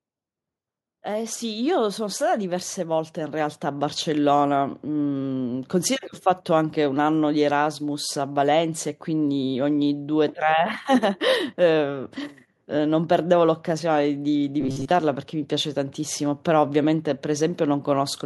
Eh sì, io sono stata diverse volte in realtà a Barcellona. Mm, considero che ho fatto anche un anno di Erasmus a Valencia e quindi ogni due o tre eh, eh, non perdevo l'occasione di, di visitarla perché mi piace tantissimo, però ovviamente per esempio non conosco